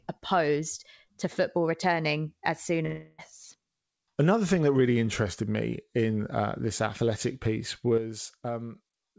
opposed to football returning as soon this. Another thing that really interested me in uh, this athletic piece was um,